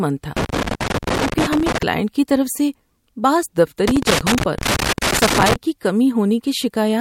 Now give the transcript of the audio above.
تھا کیونکہ ہمیں کلائنٹ کی طرف سے بعض دفتری جگہوں پر صفائی کی کمی ہونے کی شکایات